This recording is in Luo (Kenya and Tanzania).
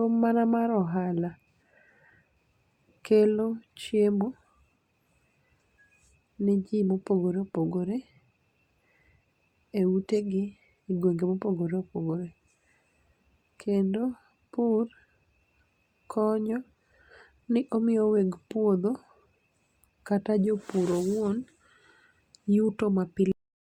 mana mar ohala kelo chiemo, ne ji mopogore opogore e ute gi e gwenge mopogore opogore. Kendo pur konyo ni omiyo weg puodho kata jopur owuon yuto ma pile